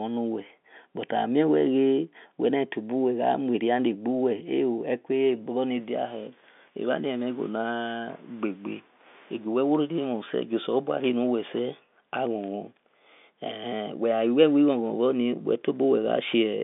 ghon nu-wel but amie wel ghe whe gha mue na negbuwe ebhani emhen gho na gbe gbe egiu we ghi mhon se gha ghon ghon wel gha wel wil gha shie